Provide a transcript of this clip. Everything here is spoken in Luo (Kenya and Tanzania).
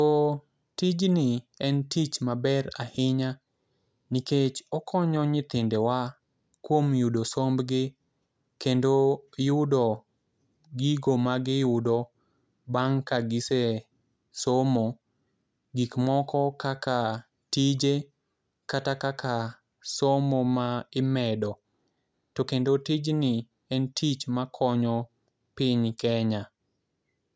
tijni en tich maber ahinya nikech okonyo nyithindewa kuom yudo sombgi kendo yudo gigo ma giyudo bang' ka gisesomo .Gik moko kaka tije, kata kaka somo ma imedo to kendo tij ni en tich makonyo piny kenya.